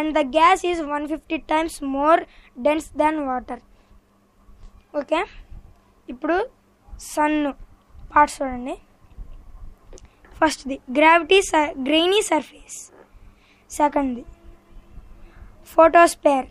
and the gas is 150 times more dense than water. Okay ఇప్పుడు sun parts చూడండి ఫస్ట్ది gravity grainy surface సెకండ్ది photosphere